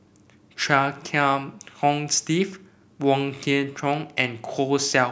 Chia Kiah Hong Steve Wong Kwei Cheong and Koh Seow